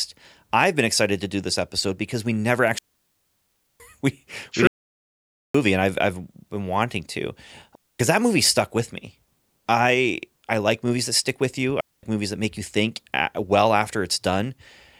I've been excited to do this episode because we never actually we, we movie, and I've I've been wanting to because uh, that movie stuck with me. I I like movies that stick with you. I movies that make you think uh, well after it's done,